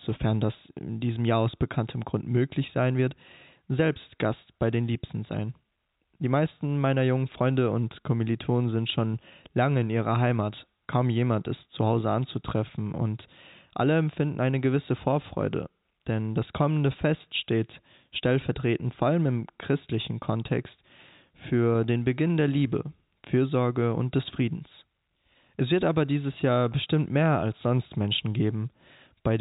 sofern das in diesem Jahr aus bekanntem Grund möglich sein wird, selbst Gast bei den Liebsten sein. Die meisten meiner jungen Freunde und Kommilitonen sind schon lange in ihrer Heimat, kaum jemand ist zu Hause anzutreffen und alle empfinden eine gewisse Vorfreude, denn das kommende Fest steht stellvertretend vor allem im christlichen Kontext für den Beginn der Liebe, Fürsorge und des Friedens. Es wird aber dieses Jahr bestimmt mehr als sonst Menschen geben, bei